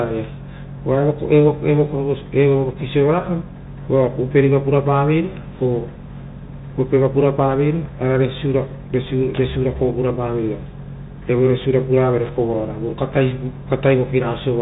aia uva evo kovo, evo ki sovararo uva uperiva purapavira, kokeva purapa veira ra resiura kovopurapavera, evo resiura puravere vo katai, katai vokira ga